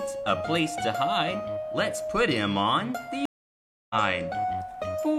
a place to hide. Let's put him on the side.